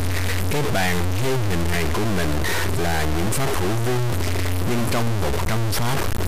Cái bàn hay hình hài của mình là những pháp hữu vi nhưng trong một trăm pháp,